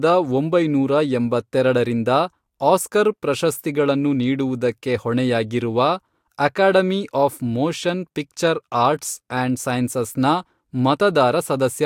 ಒಂಬೈನೂರ ಎಂಬತ್ತೆರಡರಿಂದ, ಆಸ್ಕರ್ ಪ್ರಶಸ್ತಿಗಳನ್ನು ನೀಡುವುದಕ್ಕೆ ಹೊಣೆಯಾಗಿರುವ, Academy of Motion Picture Arts and ಸೈನ್ಸಸ್ನ ಮತದಾರ